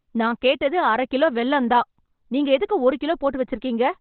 நா கேட்டது அரக் கிலோ வெல்லம் தான் நீங்க எதுக்கு ஒரு கிலோ போட்டு வச்சிருக்கீங்க